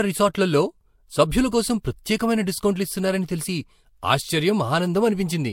రిసార్ట్లలో సభ్యుల కోసం ప్రత్యేకమైన డిస్కౌంట్లు ఇస్తున్నారని తెలిసి ఆశ్చర్యం, ఆనందం అనిపించింది.